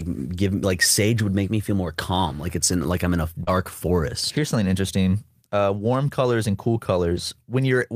like give like sage would make me feel more calm, like it's in like I'm in a dark forest. Here's something interesting. Uh, warm colors and cool colors. When you're